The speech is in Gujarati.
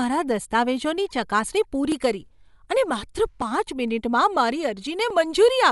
મારા દસ્તાવેજોની ચકાસણી પૂરી કરી અને માત્ર પાંચ મિનિટમાં મારી અરજીને મંજૂરી